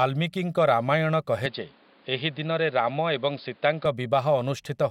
ବାଲ୍ମିକୀଙ୍କ ରାମାୟଣ କହେ ଯେ ଏହି ଦିନରେ ରାମ ଏବଂ ସୀତାଙ୍କ ବିବାହ ଅନୁଷ୍ଠିତ